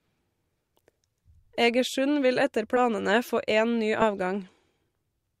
Egersund vil etter planene få én ny avgang.